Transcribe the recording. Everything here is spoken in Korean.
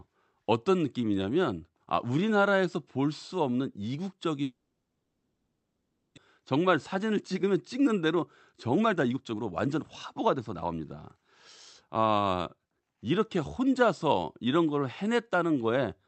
어떤 느낌이냐면 아, 우리나라에서 볼 수 없는 이국적인 정말 사진을 찍으면 찍는 대로 정말 다 이국적으로 완전 화보가 돼서 나옵니다. 아, 이렇게 혼자서 이런 걸 해냈다는 거에